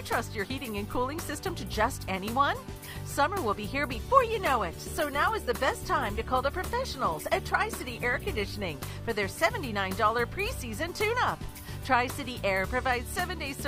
trust your heating and cooling system to just anyone? Summer will be here before you know it, so now is the best time to call the professionals at Tri City Air Conditioning for their $79 preseason tune up. Tri City Air provides seven day